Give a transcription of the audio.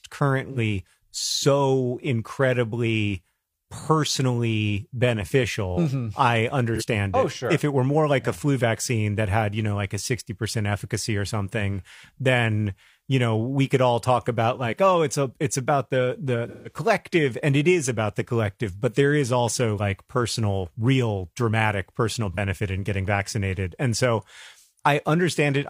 currently so incredibly personally beneficial, mm-hmm. I understand. It. Oh, sure. If it were more like a flu vaccine that had, you know, like a 60% efficacy or something, then you know we could all talk about like oh it's a it's about the the collective and it is about the collective but there is also like personal real dramatic personal benefit in getting vaccinated and so I understand it